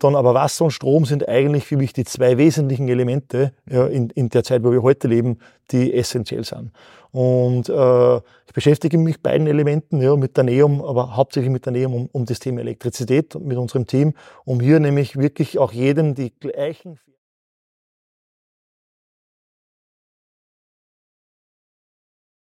dann aber Wasser und Strom sind eigentlich für mich die zwei wesentlichen Elemente, ja, in, in der Zeit, wo wir heute leben, die essentiell sind. Und äh, ich beschäftige mich beiden Elementen, ja, mit NEOM, aber hauptsächlich mit Daneum um, um das Thema Elektrizität, mit unserem Team, um hier nämlich wirklich auch jedem die gleichen fairen Chancen zu ermöglichen, mit dem, was er mit Elektrizität erreichen kann, ja, damit auch seine